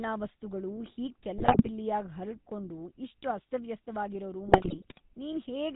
ವಸ್ತುಗಳೂ ಹೀಗ್‌ ಚೆಲ್ಲಾಪಿಲ್ಲಿಯಾಗ್‌ ಹರಡ್ಕೊಂಡು ಇಷ್ಟ್‌ ಅಸ್ತವ್ಯಸ್ತವಾಗಿರೋ ರೂಮಲ್ಲಿ ನೀನ್‌